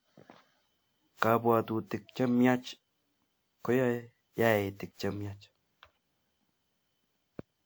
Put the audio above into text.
Kapwatutik che myach koiyei yaetik che myach